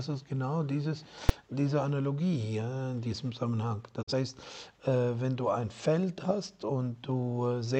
das ist genau dieses, diese Analogie hier in diesem Zusammenhang. Das heißt, äh, wenn du ein Feld hast und du äh,